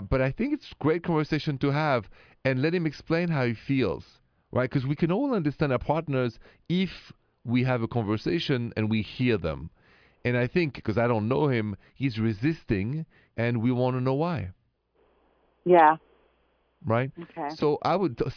but I think it's great conversation to have and let him explain how he feels, right? Because we can all understand our partners if we have a conversation and we hear them. And I think because I don't know him, he's resisting, and we want to know why. Yeah, right? Okay. So I would